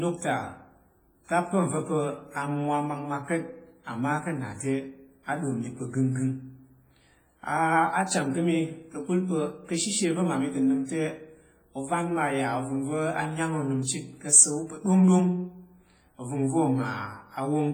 inok ta, kap ka̱ nva̱ pa̱ amumwa makmak ka̱t amma ka̱’ nna’ te a’ ɗom mi pa̱ ganggang. achang ka̱’ mi ka̱kul pa̱ ka̱shishe va̱ mmami ka̱ nnam te ovan ma ya’ ovangva anya’ng onam chit ka̱ sa̱-wu pa̱ ɗongɗonh, ovangva̱ oma a’ wong